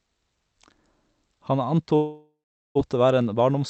Han antok måtte være en